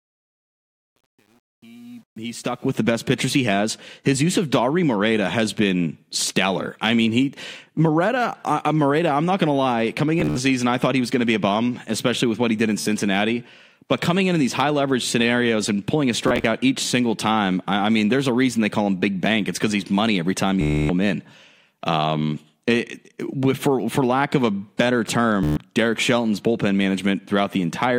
Um, but he didn't. He he stuck with the best pitchers he has. His use of Dauri Moreta has been stellar. I mean, he Moreta uh, uh Moreta. I'm not going to lie. Coming into the season, I thought he was going to be a bum, especially with what he did in Cincinnati. But coming into these high leverage scenarios and pulling a strikeout each single time, I, I mean, there's a reason they call him Big Bank. It's because he's money every time you him in. Um, it, it, for for lack of a better term, Derek Shelton's bullpen management throughout the entire,